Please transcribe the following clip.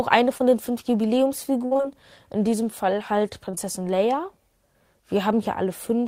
eine von den fünf Jubiläumsfiguren, in diesem Fall halt Prinzessin Leia. Wir haben hier alle fünf,